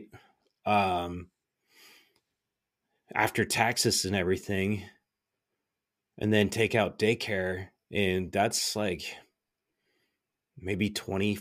um after taxes and everything and then take out daycare and that's like maybe 25